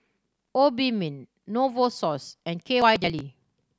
Obimin Novosource and K Y Jelly